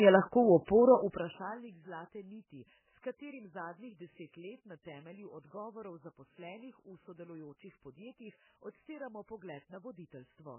je lahko v oporo vprašalnik Zlate niti, s katerim zadnjih deset let na temelju odgovorov zaposlenih v sodelujočih podjetjih odstiramo pogled na voditeljstvo.